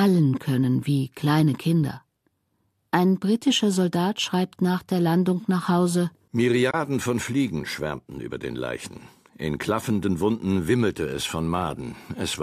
lallen können wie kleine Kinder. Ein britischer Soldat schreibt nach der Landung nach Hause Myriaden von Fliegen schwärmten über den Leichen. In klaffenden Wunden wimmelte es von Maden. Es